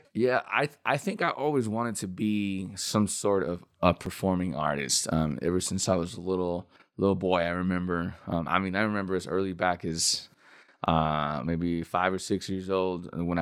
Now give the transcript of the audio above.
Yeah, I I think I always wanted to be some sort of a performing artist. Um, ever since I was a little little boy, I remember. Um, I mean, I remember as early back as uh, maybe five or six years old uh, when